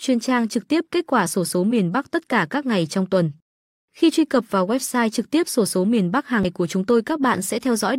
chuyên trang trực tiếp kết quả sổ số miền Bắc tất cả các ngày trong tuần. Khi truy cập vào website trực tiếp sổ số miền Bắc hàng ngày của chúng tôi các bạn sẽ theo dõi